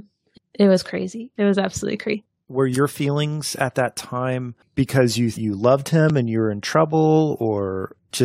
it was crazy. It was absolutely crazy were your feelings at that time because you you loved him and you were in trouble or